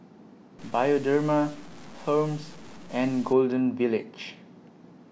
Bioderma Hermes and Golden Village